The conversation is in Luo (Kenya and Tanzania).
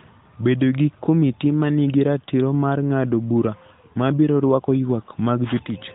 Bedo gi komiti ma nigi ratiro mar ng'ado bura ma biro rwako ywak mag jotich